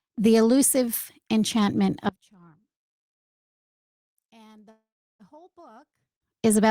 "The Elusive Enchantment of Charm," and the whole book is about